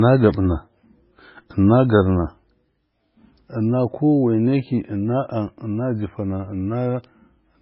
gabɨna ina gana, ina kɔwɔnɔ ki, ɨna am, ina jifana, ina-